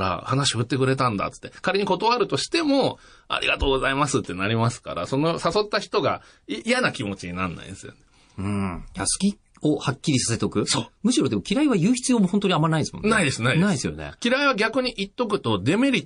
ら話振ってくれたんだっつって。仮に断るとしても、ありがとうございますってなりますから、その誘った人が嫌な気持ちになんないですよね。うん。いや、好きをはっきりさせておく。そう。むしろでも嫌いは言う必要も本当にあんまないですもんね。ないです、ないです。ないですよね。嫌いは逆に言っとくとデメリッ